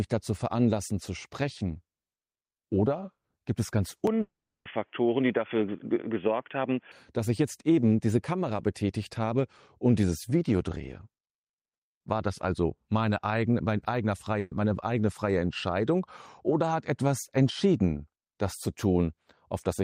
mich dazu veranlassen zu sprechen? Oder gibt es ganz unbewusste Faktoren, die dafür gesorgt haben, dass ich jetzt eben diese Kamera betätigt habe und dieses Video drehe? War das also meine eigene, mein eigener freie, meine eigene freie Entscheidung oder hat etwas entschieden, das zu tun, auf das